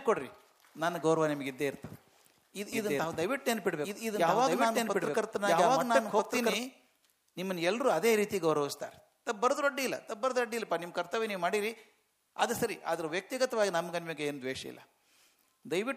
ಕೊಡ್ರಿ ನನ್ನ ಗೌರವ ನಿಮಗಿದ್ದೇ ಇರ್ತದೆ ಇದು ಇದನ್ನು ತಾವು ದಯವಿಟ್ಟು ನೆನಪಿಡಬೇಕು ಯಾವಾಗ ನಾನು ಪತ್ರಕರ್ತನಾಗಿ ಆ ಮಟ್ಟಕ್ಕೆ ಹೋಗ್ತೀನಿ ನಿಮ್ಮನ್ನು ಎಲ್ಲರೂ ಅದೇ ರೀತಿ ಗೌರವಿಸ್ತಾರೆ ತಬ್ಬರದು ಅಡ್ಡಿ ಇಲ್ಲ ತಬ್ಬರದ ಅಡ್ಡಿ ಇಲ್ಲಪ್ಪ ನಿಮ್ಮ ಕರ್ತವ್ಯ ನೀವು ಮಾಡಿರಿ ಅದು ಸರಿ ಆದರೂ ವ್ಯಕ್ತಿಗತವಾಗಿ ನಮ್ಗೆ ನಿಮಗೆ ಏನು ದ್ವೇಷ ಇಲ್ಲ ದಯವಿಟ್ಟು